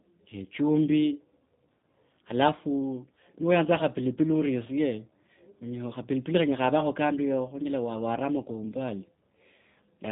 e chumbi, alafu niwayanza khapilipili ori yisye onyi khapilipili khanyela khavakha kando yao, no nyela waramo kwa umbali. Harya